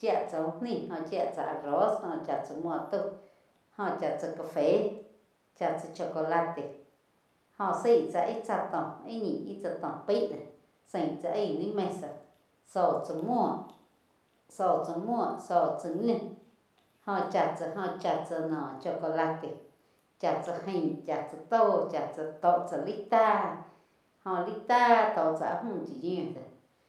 chía tsá úh ni óh chía tsá arroz jóh chá tsa muo tau joh chá tsá café chá tsá chocolate jó zaí tsá ih tsá tó íh ñih íh tsá to paí zaín tsá aí ni mesa zó tsá múo, zó tsá múo zó tsá ngi óh cha tsá óh chá tsá noh chocolate chá tsá jain chá tsa tó, to tsá laí táh joh laí tá tó tsá áh múh chá yíu doh